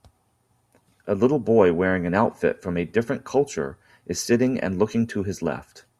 A little boy wearing an outfit from a different culture is sitting and looking to his left.